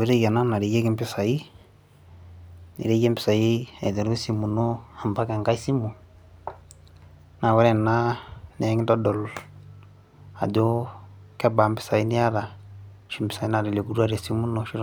enkoitoi ena nareyieki impisai nireyie impisai aiteru esimu ino ampaka enkae simu naa ore ena nekintodol ajo kebaa mpisai niata ashu impisai natelekutua tesimu ino ashu